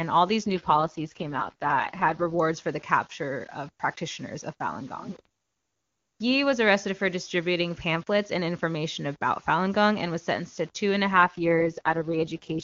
all these new policies came out that had rewards for the capture of practitioners of Falun Gong. Yi was arrested for distributing pamphlets and information about Falun Gong and was sentenced to two and a half years at a re education